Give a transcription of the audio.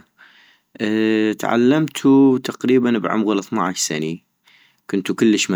- تعلمتو تقريبا بعمغ الثنعش سني ، كنتو كلش